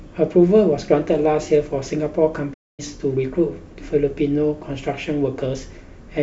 approval was granted last year for Singapore companies to recruit Filipino construction workers